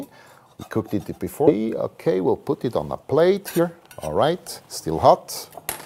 We cooked it before, see. Okay, we'll put it on a plate here. All right, still hot.